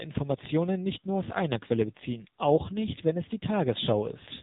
Informationen nicht nur aus einer Quelle beziehen, auch nicht wenn es die Tagesschau ist.